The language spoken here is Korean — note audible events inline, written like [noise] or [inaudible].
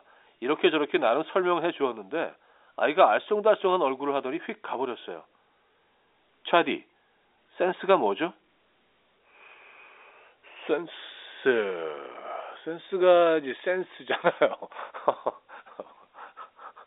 이렇게 저렇게 나름 설명해 주었는데 아이가 알쏭달쏭한 얼굴을 하더니 휙 가버렸어요. 차디, 센스가 뭐죠? 센스. 센스가 이제 센스잖아요. [laughs]